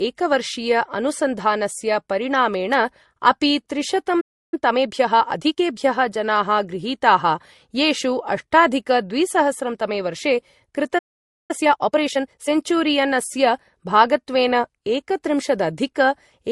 एकवर्षीय अनुसन्धानस्य परिणामेण अपि त्रिशतं तमेभ्यः अधिकेभ्यः जनाः गृहीताः, येषु अष्टाधिक द्विसहस्रं तमे वर्षे कृतस्य ऑपरेशन सेन्चुरियनस्य भागत्वेन एकत्रिंशदधिक